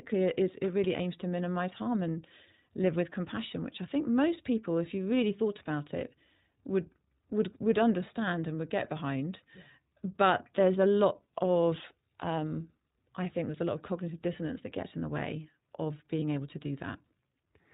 is it really aims to minimize harm and live with compassion, which I think most people, if you really thought about it, would would would understand and would get behind. Yeah. But there's a lot of um, I think there's a lot of cognitive dissonance that gets in the way of being able to do that.